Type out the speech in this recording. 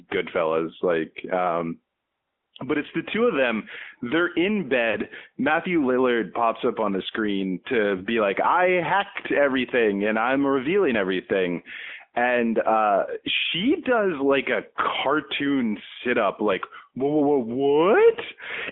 Goodfellas. Like, um, but it's the two of them. They're in bed. Matthew Lillard pops up on the screen to be like, I hacked everything and I'm revealing everything. And uh, she does like a cartoon sit up, like whoa, whoa, whoa, what?